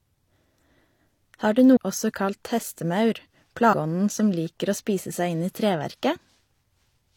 Har du , også kalt hestemaur , plageånden som liker å spise seg inn i treverket?